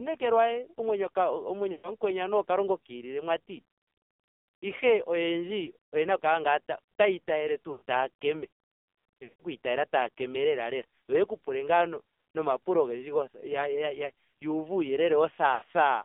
inekelwa we. omwenyo kagu omwenyo gwamukweni anuwa okalongo kiilile mwati. ihe oyendji oyena oku kala ngaa otaya itayele tuu taa keme. okwiitaala taa keme. lela lela. Yo yeku pule ngaa no- nomapulo ogendji gotha ya- ya yuuve uuyelele wothatha